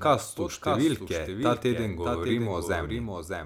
Na podkastu Številke ta teden govorimo o